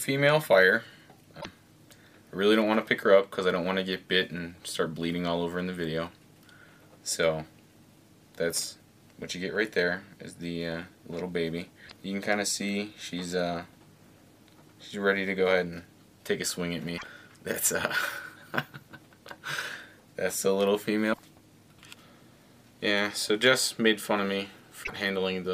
female fire. I really don't want to pick her up because I don't want to get bit and start bleeding all over in the video. So that's what you get right there is the uh, little baby. You can kind of see she's uh, she's ready to go ahead and take a swing at me. that's uh, that's the little female Yeah, so Jess made fun of me for not handling